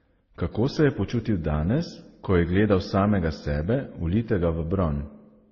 Kako se je počutil danes, ko je gledal samega sebe ulitega v bron?